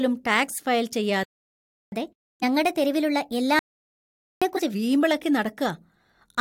Tax file ചെയ്യാതെ ഞങ്ങടെ തെരുവിലുള്ള എല്ലാരോടും അതിനെക്കുറിച്ച് വീമ്പിളക്കി നടക്കാ.